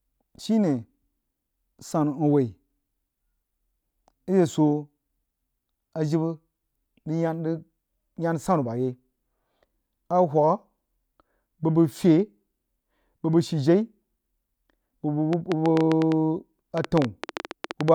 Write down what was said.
shine sannu a whai a she swoh jibə rig yaan rig yein sannu bəg a yai a whagha bəbəg fye bəg-bəg shijai bəg-bəg buh-bəg-bəg a təun bəg-bəg